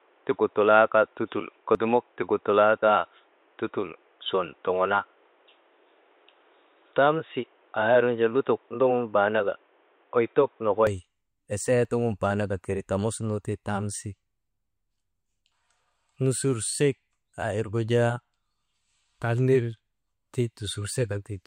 ti gutulaa kaa tutul tiri kodomok ti kutulaa kaa tutul sun tuŋuna, tamsi aa irnu jaa lutok dromsum baanaka oytok nokoy esee mdoŋun baanaka keri tamus nu ti tamsi, nusursek aa irgu jaa, tal ner tusur seka ti